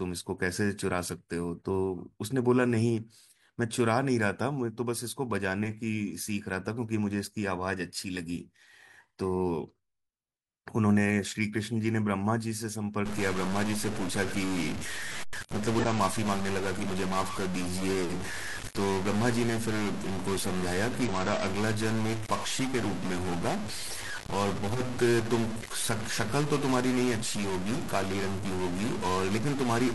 तुम इसको कैसे चुरा सकते हो तो उसने बोला नहीं मैं चुरा नहीं रहा था मैं तो बस इसको बजाने की सीख रहा था क्योंकि मुझे इसकी आवाज अच्छी लगी तो उन्होंने श्री कृष्ण जी ने ब्रह्मा जी से संपर्क किया ब्रह्मा जी से पूछा कि मतलब वो लड़का माफी मांगने लगा कि मुझे माफ कर दीजिए तो ब्रह्मा जी ने फिर इनको समझाया कि तुम्हारा अगला जन्म एक पक्षी के रूप में होगा और बहुत तुम शक, शक्ल तो तुम्हारी नहीं अच्छी होगी काली रंग की होगी और लेकिन तुम्हारी